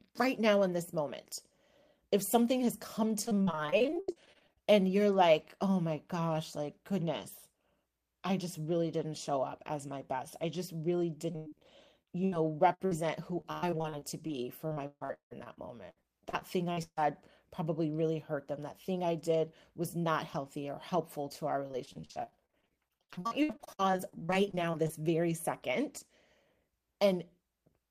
right now in this moment, if something has come to mind and you're like, oh my gosh, like, goodness, I just really didn't show up as my best. I just really didn't, you know, represent who I wanted to be for my partner in that moment. That thing I said probably really hurt them. That thing I did was not healthy or helpful to our relationship. I want you to pause right now, this very second, and